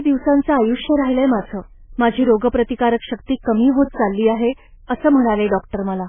दिवसाचं आयुष्य राहिलंय माझं. माझी रोगप्रतिकारक शक्ती कमी होत चालली आहे असं म्हणाले डॉक्टर मला.